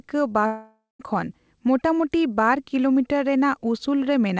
ᱛᱟᱹᱞᱠᱟᱹ ᱵᱟᱥ ᱠᱷᱚᱱ ᱢᱚᱴᱟᱢᱳᱴᱤ ᱵᱟᱨ ᱠᱤᱞᱳᱢᱤᱴᱟᱨ ᱨᱮᱱᱟᱜ ᱩᱥᱩᱞ ᱨᱮ